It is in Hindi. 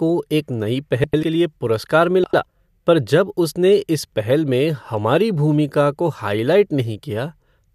को एक नई पहल के लिए पुरस्कार मिला पर जब उसने इस पहल में हमारी भूमिका को हाइलाइट नहीं किया